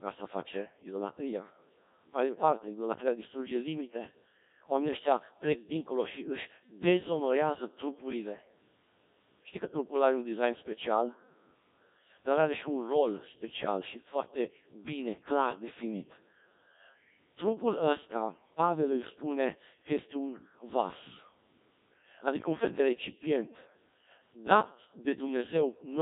că asta face idolatria. Mai departe, idolatria distruge limite. Oamenii ăștia trec dincolo și își dezonorează trupurile. Știi că trupul are un design special, dar are și un rol special și foarte bine, clar definit. Trupul ăsta, Pavel îi spune că este un vas, adică un fel de recipient dat de Dumnezeu